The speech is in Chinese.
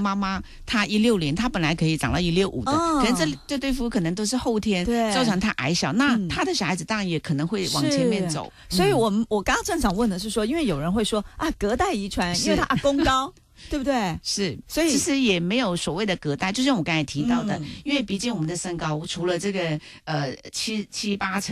妈妈她一六零，她本来可以长到一六五的，可能这这对夫妇可能都是后天造成他矮小，那他的小孩子当然也可能会往前面走。所以我们我刚刚正想问的是说，因为有人会说啊，隔代遗传，因为他阿公高。对不对？是，所以其实也没有所谓的隔代，就像我刚才提到的，因为毕竟我们的身高除了这个呃七七八成